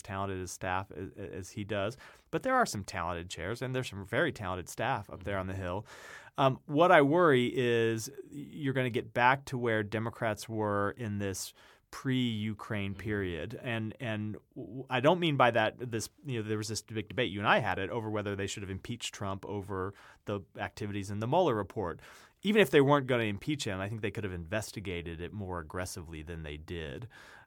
talented as staff as, as he does. But there are some talented chairs, and there's some very talented staff up there on the Hill. Um, what I worry is you're going to get back to where Democrats were in this – pre-Ukraine mm-hmm. period, and and I don't mean by that this you know there was this big debate you and I had it over whether they should have impeached Trump over the activities in the Mueller report. Even if they weren't going to impeach him, I think they could have investigated it more aggressively than they did.